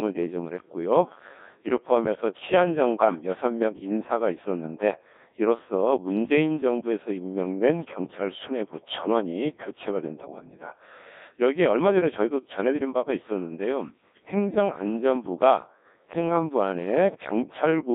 내정을 했고요. 이를 포함해서 치안정감 6명 인사가 있었는데 이로써 문재인 정부에서 임명된 경찰 수뇌부 전원이 교체가 된다고 합니다. 여기에 얼마 전에 저희도 전해드린 바가 있었는데요. 행정안전부가 행안부 안에 경찰국을